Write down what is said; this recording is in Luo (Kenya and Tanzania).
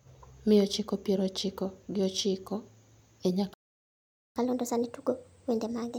mia ochiko pier ochiko gi ochiko e nyakalondo sani tugo wende mage